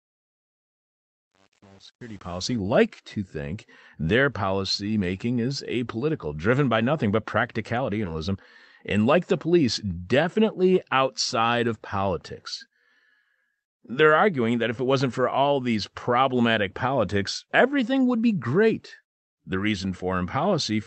reaches of U.S. foreign and national security policy like to think their policy making is apolitical, driven by nothing but practicality and rationalism, and like the police, definitely outside of politics. They're arguing that if it wasn't for all these problematic politics, everything would be great the reason foreign policy,